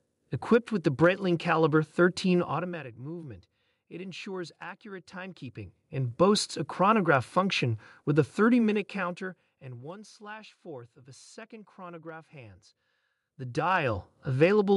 Equipped with the Breitling Caliber 13 automatic movement, it ensures accurate timekeeping and boasts a chronograph function with a 30-minute counter and 1 slash fourth of a second chronograph hands. The dial, available